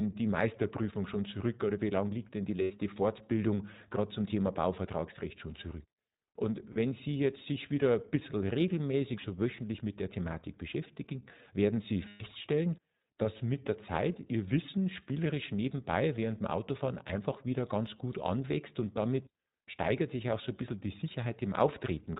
denn die Meisterprüfung schon zurück oder wie lange liegt denn die letzte Fortbildung gerade zum Thema Bauvertragsrecht schon zurück? Und wenn Sie jetzt sich wieder ein bisschen regelmäßig, so wöchentlich mit der Thematik beschäftigen, werden Sie feststellen, dass mit der Zeit ihr Wissen spielerisch nebenbei während dem Autofahren einfach wieder ganz gut anwächst und damit steigert sich auch so ein bisschen die Sicherheit im Auftreten,